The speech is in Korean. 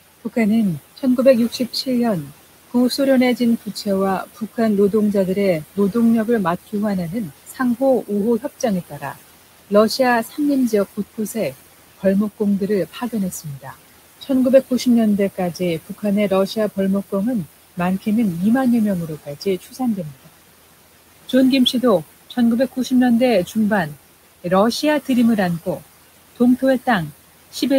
북한은 1967년 구소련에 진 부채와 북한 노동자들의 노동력을 맞교환하는 상호 우호 협정에 따라 러시아 삼림 지역 곳곳에 벌목공들을 파견했습니다. 1990년대까지 북한의 러시아 벌목공은 많게는 2만여 명으로까지 추산됩니다. 존김 씨도 1990년대 중반 러시아 드림을 안고 동토의 땅